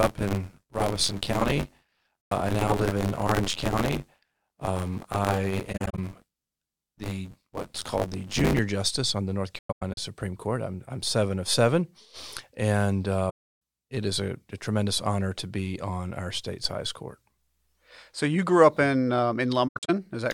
up in Robeson County. Uh, I now live in Orange County. Um, I am the what's called the junior justice on the North Carolina Supreme Court. I'm, I'm seven of seven, and um, it is a, a, tremendous honor to be on our state's highest court. So you grew up in um, in Lumberton, is that